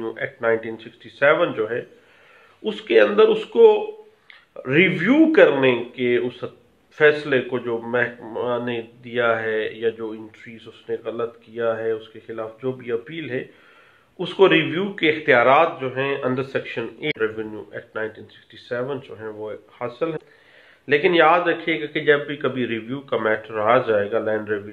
act 1967 जो है उसके अंदर उसको रिव्यू करने के उस फैसले को जो महकमा ने दिया है या जो इंट्रीज उसने गलत किया है उसके खिलाफ जो भी अपील है उसको रिव्यू के इख्तियार जो हैं अंडर सेक्शन रेवेन्यू एक्ट 1967 जो हैं वो हासिल लेकिन याद रखिएगा कि जब भी कभी रिव्यू का मैटर आ जाएगा लैंड रेवेन्यू